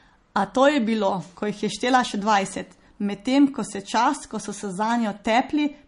A to je bilo, ko jih je štela še dvajset, medtem ko se čas, ko so se zanjo tepli,